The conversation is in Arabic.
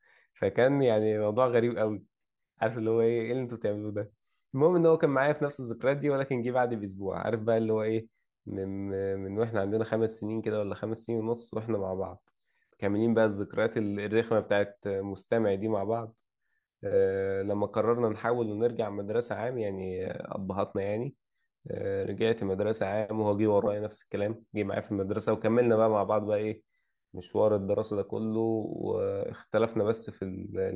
فكان يعني موضوع غريب قوي عارف اللي هو ايه ايه اللي انتوا بتعملوه ده المهم ان هو كان معايا في نفس الذكريات دي ولكن جه بعد باسبوع عارف بقى اللي هو ايه من من واحنا عندنا خمس سنين كده ولا خمس سنين ونص واحنا مع بعض كاملين بقى الذكريات ال- الرخمه بتاعت مستمع دي مع بعض آه لما قررنا نحاول ونرجع مدرسه عام يعني آه، ابهاتنا يعني آه رجعت مدرسه عام وهو جه ورايا نفس الكلام جه معايا في المدرسه وكملنا بقى مع بعض بقى ايه مشوار الدراسه ده كله واختلفنا بس في ال-